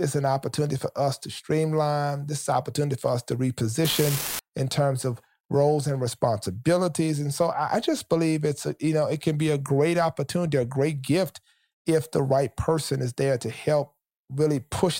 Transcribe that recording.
is an opportunity for us to streamline. This is an opportunity for us to reposition in terms of roles and responsibilities. And so I, just believe it's, a, you know, it can be a great opportunity, a great gift if the right person is there to help really push